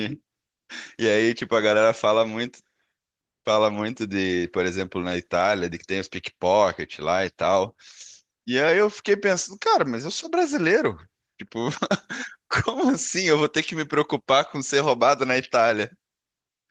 E aí, tipo, a galera fala muito, fala muito de, por exemplo, na Itália, de que tem os pickpocket lá e tal. E aí eu fiquei pensando, cara, mas eu sou brasileiro. Tipo, como assim eu vou ter que me preocupar com ser roubado na Itália?